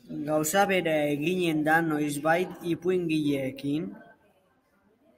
Gauza bera eginen da noizbait ipuingileekin?